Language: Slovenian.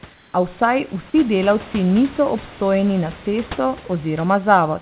A vsaj vsi delavci niso obsojeni na cesto oziroma zavod.